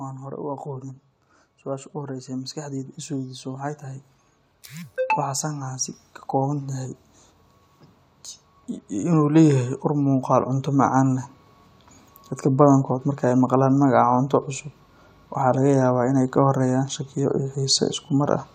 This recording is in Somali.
aanan hore u aqoonin, su’aasha ugu horreysa ee maskaxdaydu is weydiiso waxay tahay waxa saxankaasi ka kooban yahay iyo in uu leeyahay ur iyo muuqaal cunto macaan leh. Dadka badankood marka ay maqlaan magaca cunto cusub, waxa laga yaabaa in ay ka horreeyaan shakiyo iyo xiise isku mar ah.